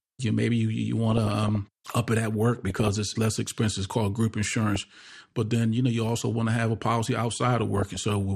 You maybe you, you want to um, up it at work because it's less expensive. It's called group insurance. But then, you know, you also want to have a policy outside of work. And so what